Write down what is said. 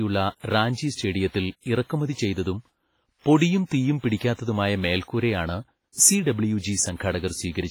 റാഞ്ചി സ്റ്റേഡിയത്തിൽ ഇറക്കുമതി ചെയ്തതും പൊടിയും തീയും പിടിക്കാത്തതുമായ മേൽക്കൂരയാണ് സിഡബ്ള്യുജി സംഘാടകർ സ്വീകരിച്ച